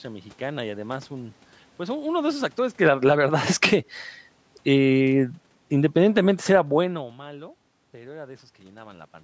mexicana y además un, pues uno de esos actores que la, verdad es que eh, independientemente sea bueno o malo, pero era de esos que llenaban la